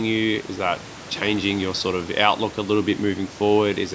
you? Is that changing your sort of outlook a little bit moving forward? Is